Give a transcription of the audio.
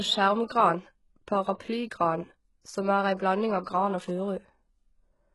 skjermgran (paraplygran) , som er ei blanding av gran og furu.